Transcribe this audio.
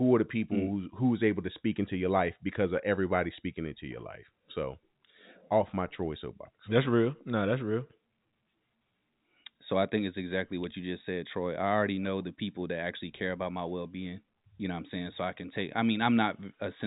who are the people mm. who's who's able to speak into your life because of everybody speaking into your life so off my troy soapbox that's real no that's real so i think it's exactly what you just said troy i already know the people that actually care about my well-being you know what i'm saying so i can take i mean i'm not a